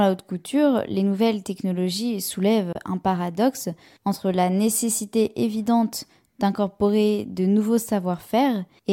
la haute couture, les nouvelles technologies soulèvent un paradoxe entre la nécessité évidente d'incorporer de nouveaux savoir-faire